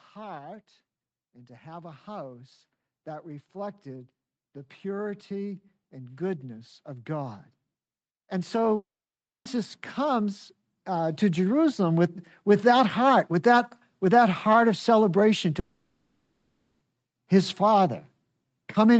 heart and to have a house that reflected the purity and goodness of God. And so Jesus comes uh, to Jerusalem with, with that heart, with that, with that heart of celebration to his Father, coming